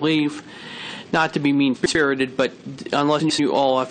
leave. Not to be mean spirited, but unless a new OLF is